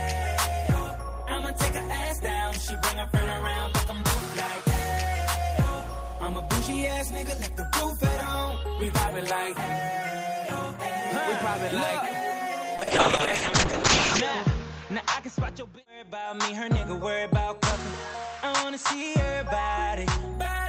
We probably like, alright. Now, now I can spot your bitch. Worry about me, her nigga worry about cuffing. I wanna see her body,